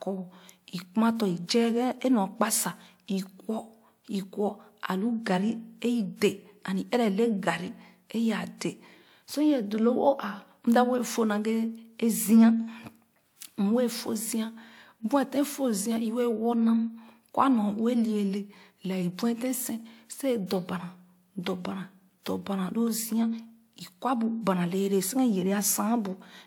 kɔr i kuma tɔ̃ i zee ghe nɔɔ kpasa i kwɔ i kwɔ alu garn ee i dɛɛ and i leera le ganari ee yaa dɛɛ sor i doo loo o aa m da wɛɛ fo naghe zia m wɛɛ fo zia bueten fo zii i wɛɛ wɔ̃ nam kwa nor ue lɛɛle le i bueten sen sa dɔ bana dɔ bana dɔ bana loo zii